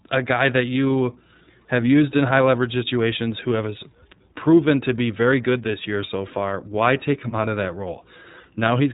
a guy that you have used in high leverage situations who has proven to be very good this year so far, why take him out of that role? Now he's